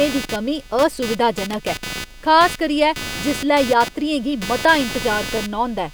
दी कमी असुविधाजनक ऐ, खास करियै जिसलै यात्रियें गी मता इंतजार करना होंदा